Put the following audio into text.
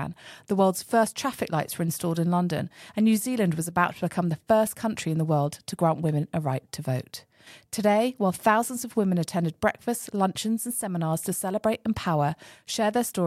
The world's first traffic lights were installed in London, and New Zealand was about to become the first country in the world to grant women a right to vote. Today, while thousands of women attended breakfasts, luncheons, and seminars to celebrate, empower, share their stories,